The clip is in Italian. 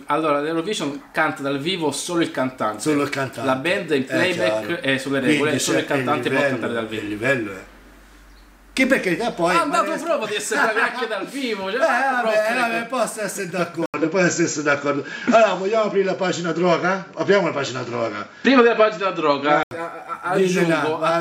Allora, all'Eurovision canta dal vivo solo il cantante. Solo il cantante. La band in eh, playback è, è sulle regole, quindi, solo cioè, il cantante il livello, può cantare dal vivo. Il livello è... Che per carità poi... Ma dato magari... prova di essere bravi anche dal vivo. Cioè, eh, vabbè, eh, vabbè, posso essere d'accordo, posso essere d'accordo. Allora, vogliamo aprire la pagina droga? Apriamo la pagina droga. Prima della pagina droga, eh, a, a, aggiungo a